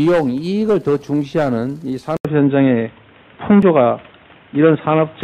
비용, 이익을 더 중시하는 이 산업 현장의 풍조가 이런 산업재해